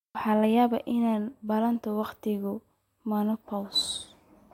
Waxa laga yaabaa inay bilaabato wakhtiga menopause.